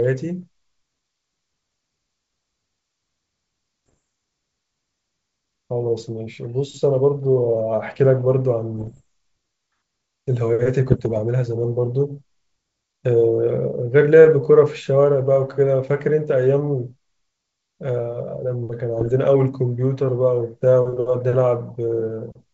هواياتي خلاص ماشي بص انا برضو احكي لك برضو عن الهوايات اللي كنت بعملها زمان برضو آه، غير لعب كرة في الشوارع بقى وكده فاكر انت ايام آه، لما كان عندنا أول كمبيوتر بقى وبتاع ونقعد نلعب آه،